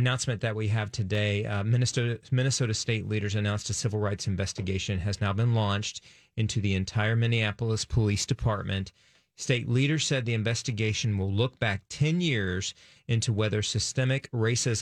announcement that we have today uh, Minnesota, Minnesota state leaders announced a civil rights investigation has now been launched into the entire Minneapolis Police Department. State leaders said the investigation will look back 10 years into whether systemic racism